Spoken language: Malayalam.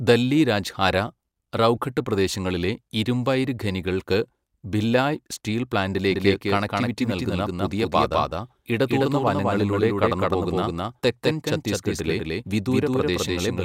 ദല്ലി രാജ്ഹാര, റൗഘട്ട് പ്രദേശങ്ങളിലെ ഇരുമ്പയിര് ഖനികൾക്ക് ഭിലായ് സ്റ്റീൽ പ്ലാന്റിലേക്ക് കണക്റ്റിവിറ്റി നൽകുന്ന പുതിയ പാത, ഇടതൂർന്ന വനങ്ങളിലൂടെ കടന്നുപോകുന്ന തെക്കൻ ഛത്തീസ്ഗഡിലെ വിദൂര പ്രദേശങ്ങളെ